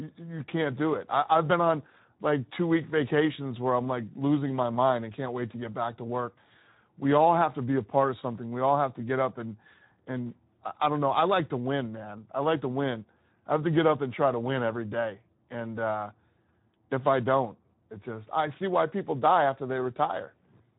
you, you can't do it. I, I've been on like two week vacations where I'm like losing my mind and can't wait to get back to work. We all have to be a part of something. We all have to get up and and I don't know. I like to win, man. I like to win. I have to get up and try to win every day. And uh, if I don't, it just I see why people die after they retire.